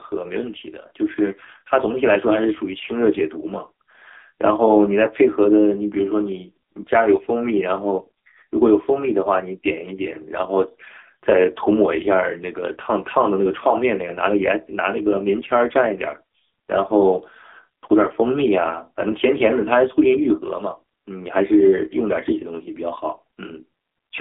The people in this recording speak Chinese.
喝，没问题的。就是它总体来说还是属于清热解毒嘛。然后你再配合的，你比如说你你家里有蜂蜜，然后如果有蜂蜜的话，你点一点，然后再涂抹一下儿那个烫烫的那个创面那个，拿个盐拿那个棉签儿蘸一点儿然后涂点儿蜂蜜啊，反正甜甜的，它还促进愈合嘛。嗯你还是用点儿这些东西比较好。嗯。小